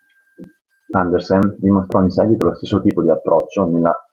Anderssen dimostrò in seguito lo stesso tipo di approccio nella